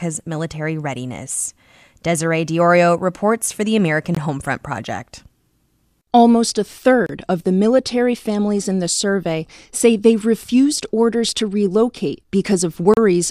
military readiness. Desiree D'Iorio reports for the American Homefront Project. Almost a third of the military families in the survey say they refused orders to relocate because of worries